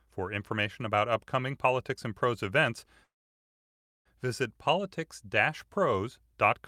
For information about upcoming Politics and Prose events, visit politics prose.com.